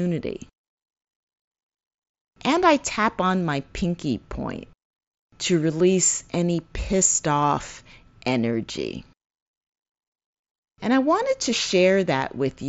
And I tap on my pinky point to release any pissed off energy. And I wanted to share that with